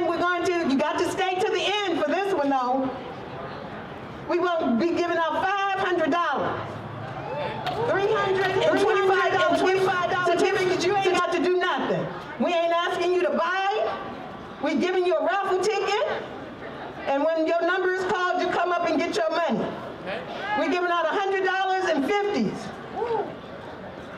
we're going to, you got to stay to the end for this one, though. We won't be giving out five $325 gift certificates, you ain't got to do nothing. We ain't asking you to buy We're giving you a raffle ticket. And when your number is called, you come up and get your money. We're giving out $100 and 50s.